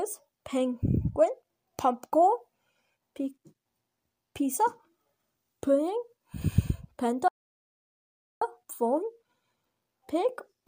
penguin, pumpkin, pe- pizza, pudding, panda, phone, pig,